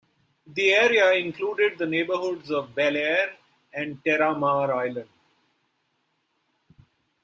The area included the neighborhoods of Bel Air and Terra Mar Island.